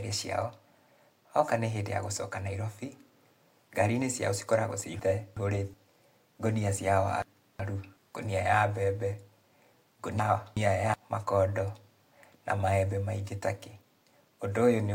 ciao. Hoka nĩ hĩndĩ ya gũcoka Nairobi, ngari-inĩ ciao cikoragwo cihũrĩte, ngũnia cia waru, ngũnia ya mbembe, ngũnia ya makondo, na maembe maingĩ takĩ. Ũndũ ũyũ